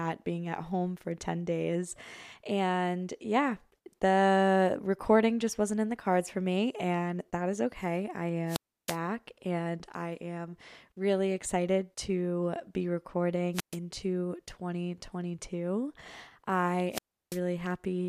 that being at home for 10 days. And yeah, the recording just wasn't in the cards for me, and that is okay. I am back and I am really excited to be recording into 2022. I really happy